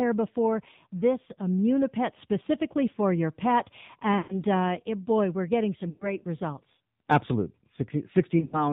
before. This Immunipet specifically for your pet, and uh, it, boy, we're getting some great results. Absolute. 16, pound